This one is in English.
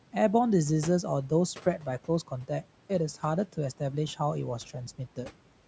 airborne diseases or those spread by close contact it is harder to establish how it was transmitted